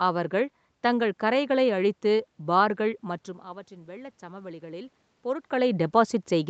அவர்கள் தங்கள் கரைகளை அழித்து, பார்கள் மற்றும் அவற்றின் வெள்ளச் சமவெளிகளில் பொருட்களை டெபாசிட்